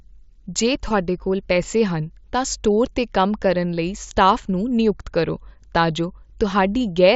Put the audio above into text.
ਜੇ ਤੁਹਾਡੇ ਕੋਲ ਪੈਸੇ ਹਨ, ਤਾਂ ਸਟੋਰ 'ਤੇ ਕੰਮ ਕਰਨ ਲਈ ਸਟਾਫ਼ ਨੂੰ ਨਿਯੁਕਤ ਕਰੋ ਤਾਂ ਜੋ ਤੁਹਾਡੀ ਗ਼ੈਰ